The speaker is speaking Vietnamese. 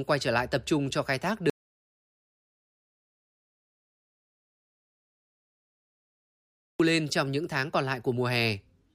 quay trở lại tập trung cho khai thác đường lên trong những tháng còn lại của mùa hè.